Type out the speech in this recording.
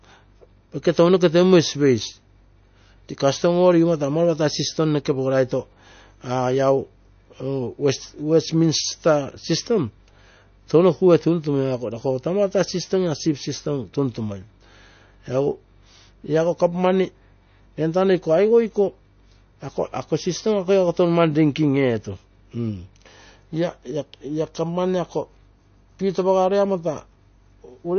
space tounoke. Custom ogo rigomma taa mau taa system noke pogoraito lau west system touno kuuge tuntumo akogo taa iopa ta system la chief system oo kuuge tuntumoi egu lago government iko aigou liko aigou iko ako system igako ton mani linking eetu, ia government ako pitu apasoroi